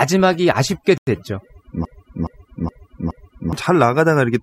마지막이 아쉽게 됐죠. 맞아요. 잘 나가다가 이렇게